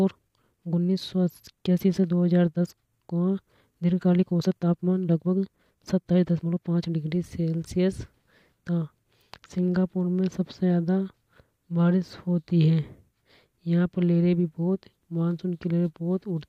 और उन्नीस सौ इक्कयासी से दो हजार दस को दीर्घकालीन औसत तापमान लगभग सत्ताइस दशमलव पांच डिग्री सेल्सियस था। सिंगापुर में सबसे ज्यादा बारिश होती है। यहां पर लहरे बहुत मानसून की लहरे बहुत उठती